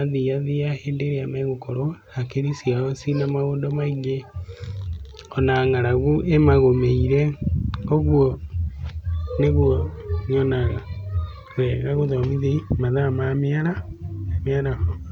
mathiathia hĩndĩ ĩrĩa megũkorwo hakiri ciao ciĩ na maũndũ maingĩ, ona ng'aragu ĩmagũmĩire. Ũguo nĩguo nyonaga wega gũthomithia mathaa ma mĩara, mĩaraho.